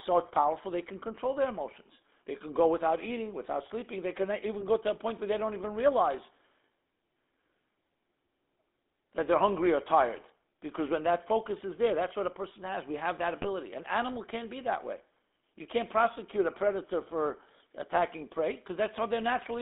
so powerful they can control their emotions. They can go without eating, without sleeping. They can even go to a point where they don't even realize that they're hungry or tired. Because when that focus is there, that's what a person has. We have that ability. An animal can't be that way. You can't prosecute a predator for attacking prey because that's how they're naturally